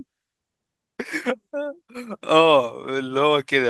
اه اللي هو كده